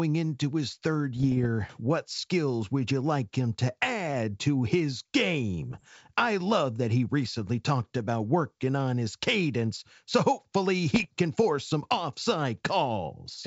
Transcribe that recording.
into his third year, what skills would you like him to add to his game? I love that he recently talked about working on his cadence, so hopefully he can force some offside calls.